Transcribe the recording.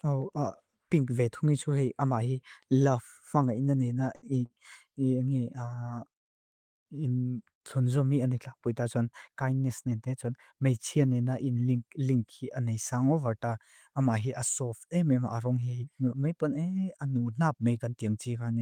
Píng vethungi chu hei ama hii love fanga ina nena. Í ngi i Ín tón zómi anik lak buita chun. Kindness nen te chun. Mey txia nena in link, link hii ane sangu varta. Ama hii asove e meam arong hei. Meipon e anu náp mei kan tíang tíga nen.